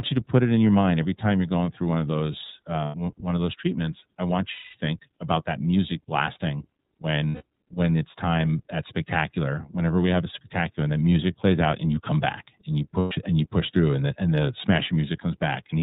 you to put it in your mind every time you're going through one of those uh, w- one of those treatments i want think about that music blasting when when it's time at spectacular whenever we have a spectacular and the music plays out and you come back and you push and you push through and the, and the smashing music comes back and he